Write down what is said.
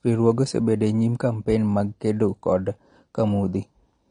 Riwruoge osebedo e nyim kampen mag kedo kod camudhi.